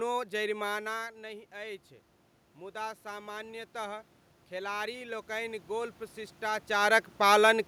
जरिमाना नहि अछि, मुदा सामान्यतः खेलाड़ी लोकनि गोल्फ शिष्टाचारक पालन